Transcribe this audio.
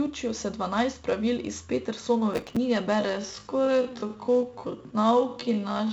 naključju se dvanajst pravil iz Petersonove knjige bere skoraj tako kot nauki